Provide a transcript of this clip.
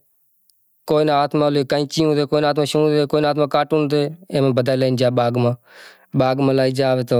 جے ناں سوٹھی سوٹھی لاگے ای لئی گاڈی ماتھے سڑاں وری واپسی آواسیاں صحیح اے اری ای تھائے مکمل